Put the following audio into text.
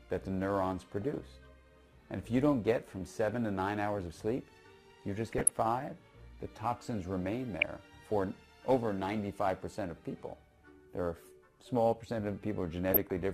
that the neurons produce. And if you don't get from 7 to 9 hours of sleep, you just get five, the toxins remain there for over 95% of people. There are small percent of people who are genetically